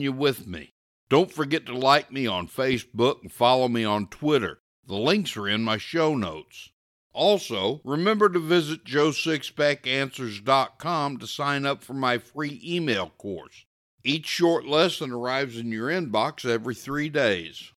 you with me. Don't forget to like me on Facebook and follow me on Twitter. The links are in my show notes. Also, remember to visit joesixpackanswers.com to sign up for my free email course. Each short lesson arrives in your inbox every three days.